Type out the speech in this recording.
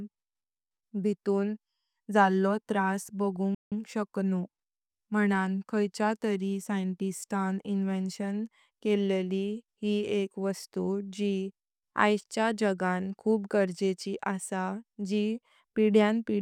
भीतुन जल्लो त्रास बगुंग शकणोव। मनांत खिच्या तरी सायटिस्तान इन्वेंशन केलेली यी एक वस्तु जी आयजच्या जगा खूप गरजेंची आसा जी पिढ्यान